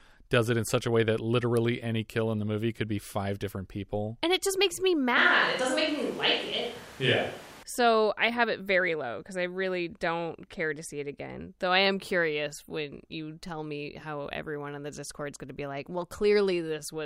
does it in such a way that literally any kill in the movie could be five different people. And it just makes me mad. It doesn't make me like it. Yeah. So I have it very low because I really don't care to see it again. Though I am curious when you tell me how everyone on the Discord is going to be like, well, clearly this